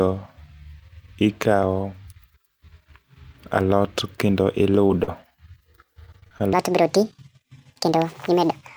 to ikawo alot kendo iludo. Alot biro ti, kendo imedo